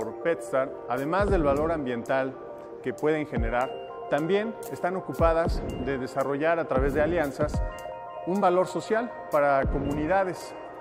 PetStar, además del valor ambiental que pueden generar, también están ocupadas de desarrollar a través de alianzas un valor social para comunidades,